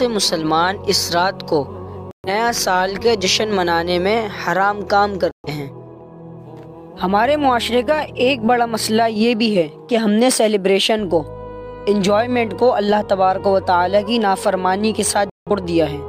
मुसलमान इस रात को नया साल के जश्न मनाने में हराम काम करते हैं हमारे माशरे का एक बड़ा मसला ये भी है कि हमने सेलिब्रेशन को इन्जॉयमेंट को अल्लाह तबारक व ताली की नाफरमानी के साथ जोड़ दिया है